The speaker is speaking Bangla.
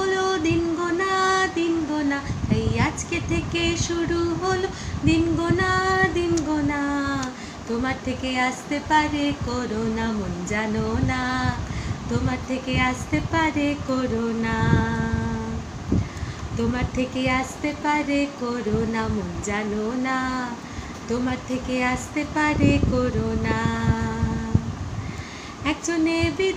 হলো দিন গোনা দিন গোনা তাই আজকে থেকে শুরু হলো দিন গোনা দিন গোনা তোমার থেকে আসতে পারে করোনা মন জানো না তোমার থেকে আসতে পারে করোনা তোমার থেকে আসতে পারে করোনা মন জানো না তোমার থেকে আসতে পারে করোনা একজনে